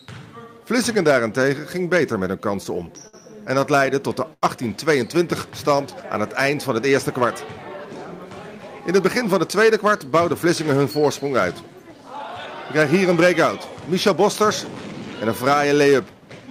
Vlissingen daarentegen ging beter met hun kansen om. En dat leidde tot de 18-22 stand aan het eind van het eerste kwart. In het begin van het tweede kwart bouwde Vlissingen hun voorsprong uit. We krijgen hier een breakout. Michel Bosters en een fraaie lay-up.